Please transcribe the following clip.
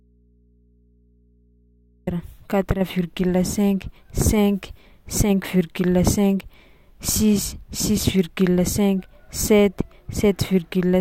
quatre virgule cinq, cinq, cinq virgule cinq, six, six virgule cinq, sept, sept virgule